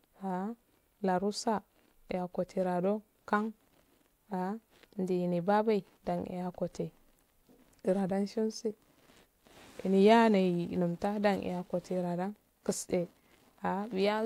ah larusa e akonterado kan ali sai babaye dan e akote gradan shensi yey yanaye numta dane akote dan kusde ah biya